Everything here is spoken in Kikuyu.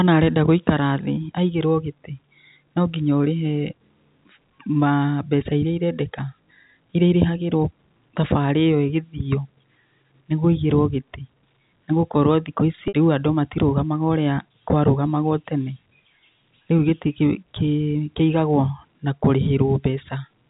mwana areenda gũikara thĩ aigĩrwo gĩtĩ, no nginya ũrĩhe mbeca iria ireendeka, iria irĩhagĩrwo thabaarĩ ĩyo ĩgĩthiio, nĩguo ũigĩrwo gĩtĩ. Nĩ gũkorwo thikũ ici rĩu andũ matirũũgamaga ũrĩa kwarũũgamagwo tene. Riũ gĩtĩ kĩigagwo na kũrĩhĩrwo mbeca.